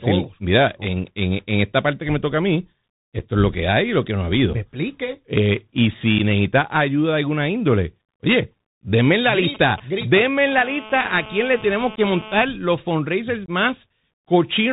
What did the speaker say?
decir, mira, En, en, en, esta parte que me toca a mí, esto es lo que hay y lo que no ha habido. Me explique. Eh, y si necesita ayuda de alguna índole, oye, denme en la lista. Denme en la lista a quién le tenemos que montar los fundraisers más cochinos